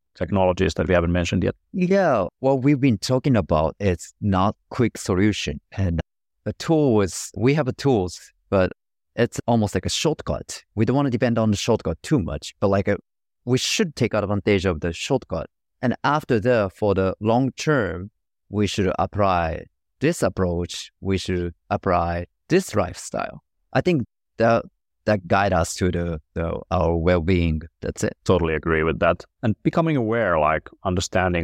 technologies that we haven't mentioned yet? Yeah, what we've been talking about is not quick solution. And a tool is, we have a tools, but it's almost like a shortcut. We don't want to depend on the shortcut too much, but like a, we should take advantage of the shortcut and after that, for the long term, we should apply this approach. We should apply this lifestyle. I think that that guide us to the, the our well-being. That's it. Totally agree with that. And becoming aware, like understanding,